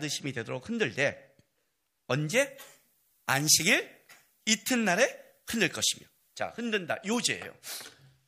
받으심이 되도록 흔들되 언제 안식일 이튿날에 흔들 것이며 자 흔든다 요제예요